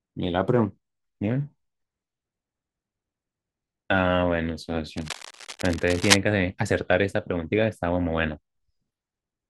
Mira la pregunta. Mira. Ah, bueno, socio. Entonces tiene que hacer- acertar esta preguntita que está muy buena.